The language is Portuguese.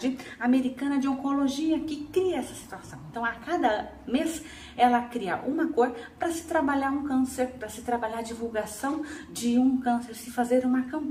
Americana de Oncologia que cria essa situação. Então, a cada mês ela cria uma cor para se trabalhar um câncer, para se trabalhar a divulgação de um câncer, se fazer uma campanha.